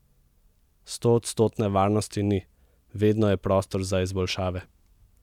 Stoodstotne varnosti ni, vedno je prostor za izboljšave.